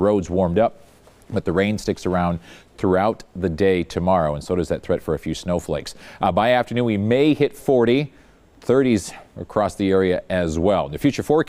roads warmed up, but the rain sticks around throughout the day tomorrow, and so does that threat for a few snowflakes. Uh, by afternoon, we may hit 40. 30s across the area as well. The future